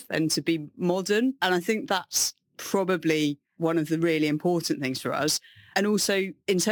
and to be modern. And I think that's probably one of the really important things for us. And also in